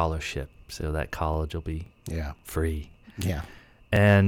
scholarship so that college will be yeah. free. Yeah. And